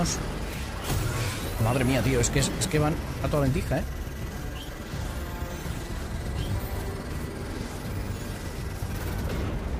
es que, es que van a toda ventija, ¿eh?